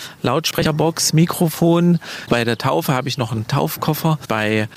Lautsprecherbox, Mikrofon. Bei der Taufe habe ich noch einen Taufkoffer. Bei